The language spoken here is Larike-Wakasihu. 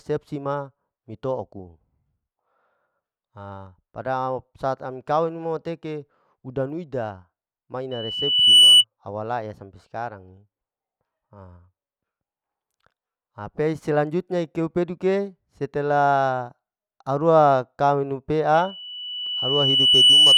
resepsi ma mitouku, pada saat ami kawenu ma meteke udan weida, maina resepsi ma, awalae sampe skarang'i pei selanjutnya keu peduke setela arua kawenu pea, arua hidupe duma